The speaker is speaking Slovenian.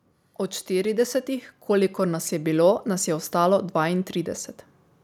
Od štiridesetih, kolikor nas je bilo, nas je ostalo dvaintrideset.